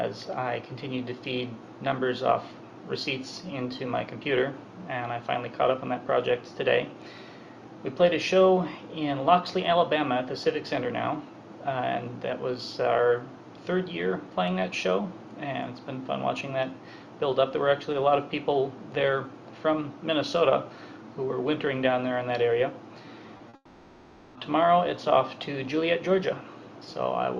as I continued to feed numbers off receipts into my computer, and I finally caught up on that project today. We played a show in Loxley, Alabama at the Civic Center now, uh, and that was our third year playing that show, and it's been fun watching that build up. There were actually a lot of people there from Minnesota who were wintering down there in that area. tomorrow it's off to Juliette, Georgia. So I